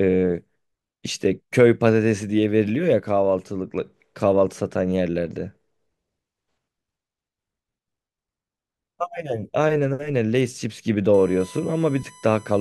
Ee, işte köy patatesi diye veriliyor ya kahvaltılıkla kahvaltı satan yerlerde. Aynen. Aynen aynen Lay's chips gibi doğruyorsun ama bir tık daha kalın